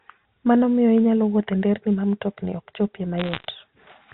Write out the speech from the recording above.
Mano miyo inyalo wuoth e nderni ma mtokni ok chopie mayot.